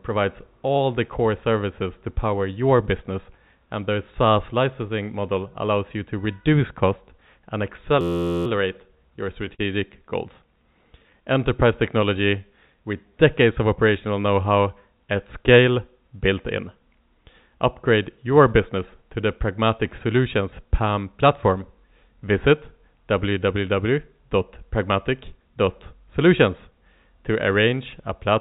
provides all the core services to power your business, and their SaaS licensing model allows you to reduce cost and accelerate your strategic goals. Enterprise technology with decades of operational know how at scale built in. Upgrade your business to the Pragmatic Solutions PAM platform. Visit www.pragmatic.solutions to arrange a